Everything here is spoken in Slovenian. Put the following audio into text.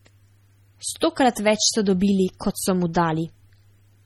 Stokrat več so dobili, kot so mu dali.